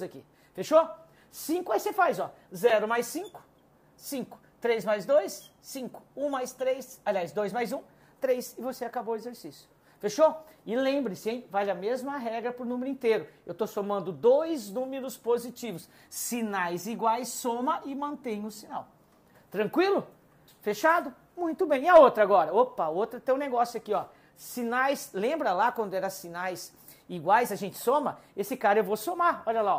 aqui. Fechou? 5, aí você faz, ó. 0 mais 5 5. 3 mais 2, 5. 1 mais 3, aliás, 2 mais 1, 3. E você acabou o exercício. Fechou? E lembre-se, hein? Vale a mesma regra para o número inteiro. Eu estou somando dois números positivos. Sinais iguais, soma e mantém o sinal. Tranquilo? Fechado? Muito bem. E a outra agora? Opa, outra tem um negócio aqui, ó. Sinais, lembra lá quando era sinais iguais, a gente soma? Esse cara eu vou somar. Olha lá,